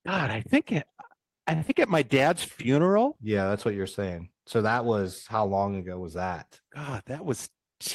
God, I think it, I think at my dad's funeral. Yeah, that's what you're saying. So that was how long ago was that? God, that was